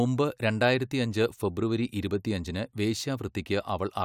മുമ്പ് രണ്ടായിരത്തിയഞ്ച് ഫെബ്രുവരി ഇരുപത്തിയഞ്ചിന് വേശ്യാവൃത്തിക്ക് അവൾ